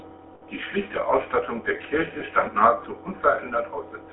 Die schlichte Ausstattung der Kirche stammt nahezu unverändert aus der